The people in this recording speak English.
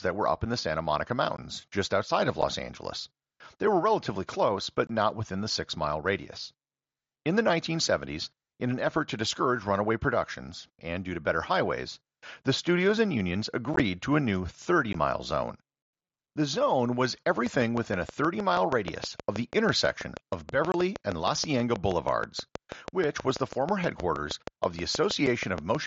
that were up in the Santa Monica Mountains, just outside of Los Angeles. They were relatively close, but not within the six mile radius. In the 1970s, in an effort to discourage runaway productions, and due to better highways, the studios and unions agreed to a new 30 mile zone. The zone was everything within a 30 mile radius of the intersection of Beverly and La Cienega Boulevards, which was the former headquarters of the Association of Motion